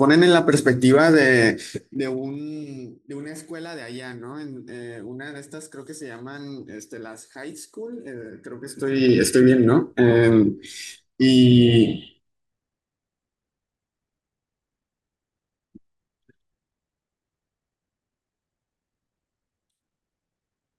ponen en la perspectiva de de un, de una escuela de allá, ¿no? En, eh, una de estas creo que se llaman este, las high school, eh, creo que estoy, estoy bien, ¿no? Eh, y